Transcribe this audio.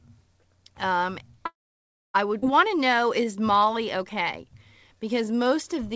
Um, I would want to know is MOLLE okay? Because most of